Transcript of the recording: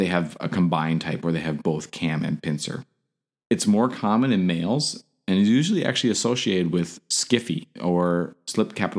they have a combined type where they have both cam and pincer. It's more common in males and is usually actually associated with skiffy or slip capital